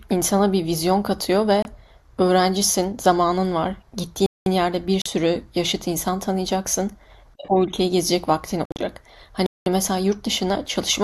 insana bir vizyon katıyor ve öğrencisin, zamanın var. Gittiğin yerde bir sürü yaşıt insan tanıyacaksın. O ülkeyi gezecek vaktin olacak. Hani mesela yurt dışına çalışmak